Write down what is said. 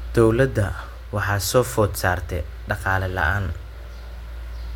Dowladda waxaa soo food saartay dhaqaale la�aan.